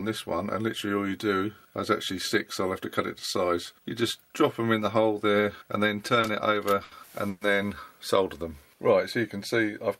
this one and literally all you do, there's actually six so I'll have to cut it to size. You just drop them in the hole there and then turn it over and then solder them. Right, so you can see I've